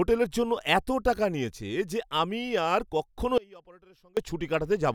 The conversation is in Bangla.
হোটেলের জন্য এত টাকা নিয়েছে যে আমি আর কক্ষণো ছুটি কাটাতে যাবো